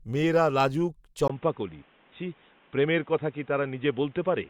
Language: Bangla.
মেয়েরা লাজুক চম্পাকলি, ছিঃ, প্রেমের কথা কি তারা নিজে বলতে পারে